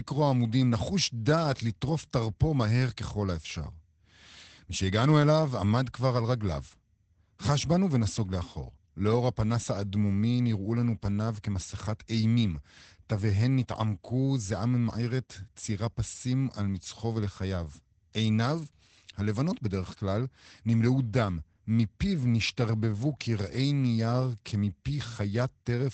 לקרוא עמודים, נחוש דעת לטרוף תרפו מהר ככל האפשר. משהגענו אליו, עמד כבר על רגליו. חש בנו ונסוג לאחור. לאור הפנס האדמומי נראו לנו פניו כמסכת אימים. תוויהן נתעמקו, זיעה ממערת, צירה פסים על מצחו ולחייו. עיניו, הלבנות בדרך כלל, נמלאו דם. מפיו נשתרבבו קרעי נייר כמפי חיית טרף